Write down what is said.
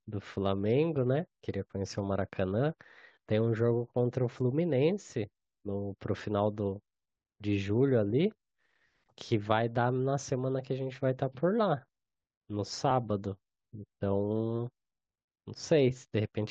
do Flamengo, né? Queria conhecer o Maracanã. Tem um jogo contra o Fluminense no, pro final do, de julho ali, que vai dar na semana que a gente vai estar por lá, no sábado. Então, não sei se de repente